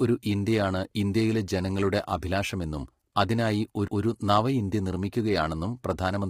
ഒരു ഇന്ത്യയാണ് ഇന്ത്യയിലെ ജനങ്ങളുടെ അഭിലാഷമെന്നും അതിനായി ഒരു നവഇന്ത്യ നിർമ്മിക്കുകയാണെന്നും പ്രധാനമന്ത്രി